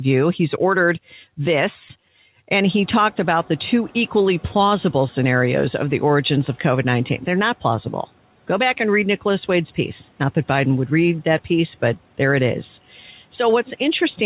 review. He's ordered this. And he talked about the two equally plausible scenarios of the origins of COVID 19. They're not plausible. Go back and read Nicholas Wade's piece. Not that Biden would read that piece, but there it is. So, what's interesting